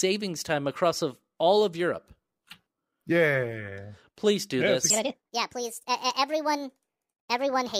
savings time across of all of Europe. Yeah. Please do yeah, this. That's a good idea yeah, please. A- a- everyone, everyone hates